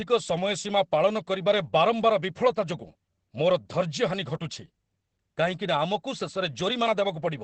ସମୟସୀମା ପାଳନ କରିବାରେ ବାରମ୍ବାର ବିଫଳତା ଯୋଗୁଁ ମୋର ଧୈର୍ଯ୍ୟହାନି ଘଟୁଛି, କାହିଁକି ନା ଆମକୁ ଶେଷରେ ଜୋରିମାନା ଦେବାକୁ ପଡ଼ିବ।